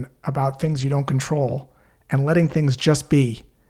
about things you don't control and letting things just be